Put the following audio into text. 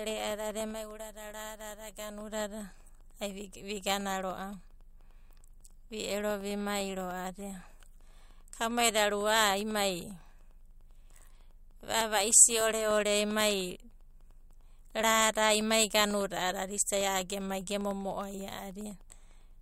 dada, emai uruda radada ai vi igana ro'ava vi ero vimai ro'a a'adina. Kaumaida rua a'a emai a'a va'isi oreore emai rada emai a'ana gemai ge momo'ai a'adina.